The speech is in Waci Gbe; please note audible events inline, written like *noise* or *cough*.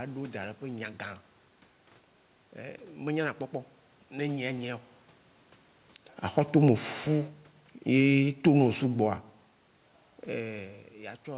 a tsɔ daɖe ƒe nyanga, *hesitation* me nya na kpɔkpɔo ne ŋyɛ nyɛao. Ahɔtome me ƒu ye tome sugbɔa *hesitation* ya tsɔ